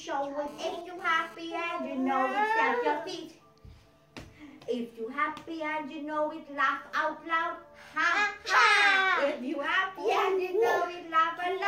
show it. If you happy and you know it, stamp your feet. If you happy and you know it, laugh out loud. Ha ha. If you happy and you know it, laugh out